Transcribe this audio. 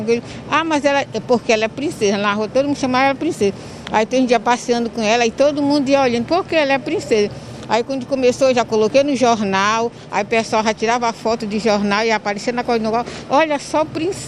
Ah, mas ela. É porque ela é princesa, na rua todo mundo chamava ela princesa. Aí tem um dia passeando com ela e todo mundo ia olhando, porque ela é princesa. Aí quando começou, eu já coloquei no jornal, aí o pessoal já tirava foto de jornal e aparecia na coisa normal. Olha só a princesa